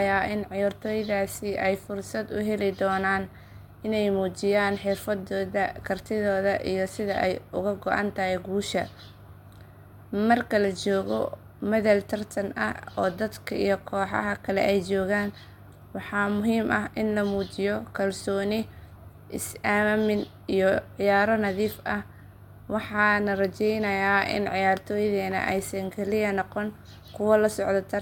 in ciyaartoydaasi ay fursad u heli doonaan inay muujiyaan xirfadooda, kartidooda iyo sida ay uga go'an tahay guusha. Marka la joogo madal tartan ah oo dadka iyo kooxaha kale ay joogaan, waxa muhiim ah in la muujiyo kalsooni, is aamin iyo ciyaar nadiif ah. Waxaan rajaynayaa in ciyaartoydeenna aysan kaliya noqon kuwo la socda